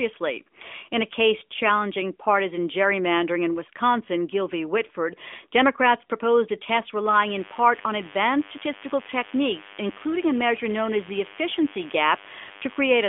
seriously. In a case challenging partisan gerrymandering in Wisconsin, Gill v. Whitford, Democrats proposed a test relying in part on advanced statistical techniques, including a measure known as the efficiency gap, to create a